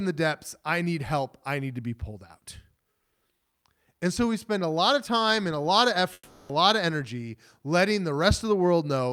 the depths. I need help. I need to be pulled out. And so we spend a lot of time and a lot of effort lot of energy letting the rest of the world know